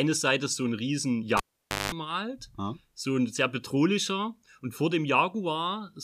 einer Seite so ein riesen Jaguar gemalt, ah. so ein sehr bedrohlicher. Und vor dem Jaguar